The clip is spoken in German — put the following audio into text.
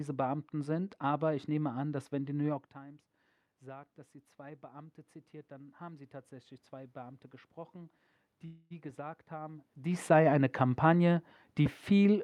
diese Beamten sind, aber ich nehme an, dass wenn die New York Times sagt, dass sie zwei Beamte zitiert, dann haben sie tatsächlich zwei Beamte gesprochen, die gesagt haben, dies sei eine Kampagne, die viel